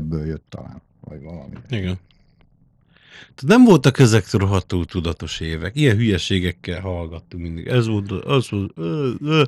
ebből jött talán, vagy valami. Igen. Tehát nem voltak ezek rohadtul tudatos évek. Ilyen hülyeségekkel hallgattunk mindig. Ez volt, az volt, ö, ö.